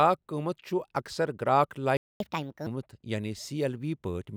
گرٛاک قۭمَتھ چھُ اکثر گرٛاک لائف ٹائم قۭمَتھ یعنی سی ایل وی پٲٹھۍ